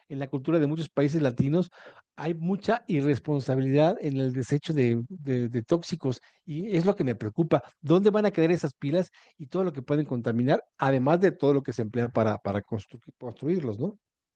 en la cultura de muchos países latinos, hay mucha irresponsabilidad en el desecho de, de, de tóxicos y es lo que me preocupa. ¿Dónde van a quedar esas pilas y todo lo que pueden contaminar, además de todo lo que se emplea para, para constru- construirlos, ¿no?